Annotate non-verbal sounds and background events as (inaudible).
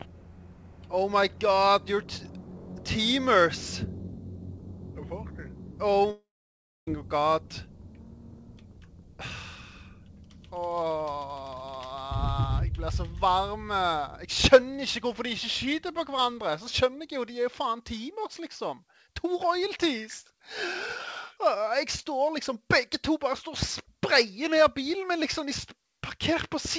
Oh my god, you're teamers. Oh god. (sighs) Åh, jeg blir så varm. Jeg skjønner ikke hvorfor de ikke skyter på hverandre. Så skjønner jeg jo, de er jo faen teamers liksom. To royalties. Jeg står liksom, begge to bare står og sprayer ned bilen min, liksom. De parkert på